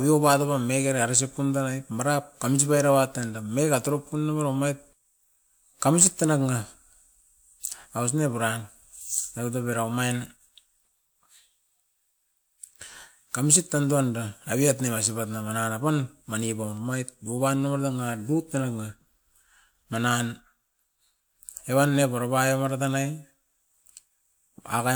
kiopa te pan nengekera isop pun danai marap kantsip era wa tanda megera tropundugur omait, kamusit tenanga arosne puran. Eva top era omain, kamusit tan duanda aviat ne masipat namana ra pan, maniko omait nuban nua nanga but ta nanga. Manan evan ne pura paiapara tanai akai